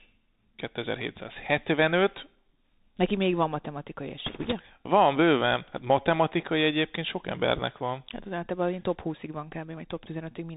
2775. Neki még van matematikai esély, ugye? Van, bőven. Hát matematikai egyébként sok embernek van. Hát az általában én top 20-ig van kb. vagy top 15-ig